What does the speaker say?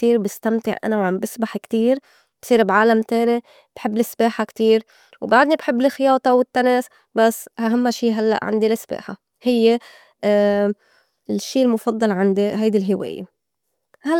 كتير بستمتع أنا وعم بسبح كتير. بصير بعالم تاني بحب السباحة كتير، وبعدني بحب الخياطة والتّنس بس أهمّا شي هلّأ عندي السباحة هيّ الشّي المفضّل عندي هيدي الهواية هلّأ